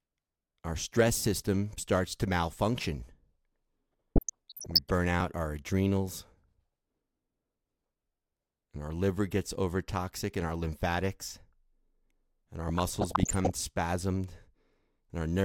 Our stress system starts to malfunction. And we burn out our adrenals. And our liver gets over toxic and our lymphatics. And our muscles become spasmed. And our